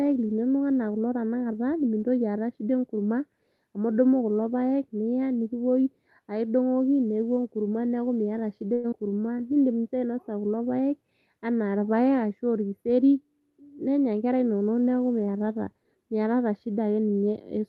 irpaek linonok anaa kulo tanakata mintoki aata shida enkurma amu idumu kulo paek niya nikipuoi aidong'oki neeku enkurma neeku miyata shida enkurma nindim sii ainosa kulo paek anaa irpaek arashu orkiseri nenya inkera inonok neeku miyatata, miyatata shida ake ninye